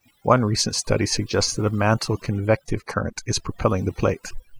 One recent study suggests that a mantle convective current is propelling the plate.